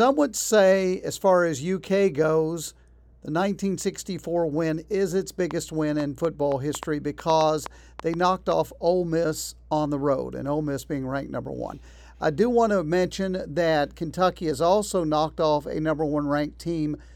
Some would say, as far as UK goes, the 1964 win is its biggest win in football history because they knocked off Ole Miss on the road, and Ole Miss being ranked number one. I do want to mention that Kentucky has also knocked off a number one ranked team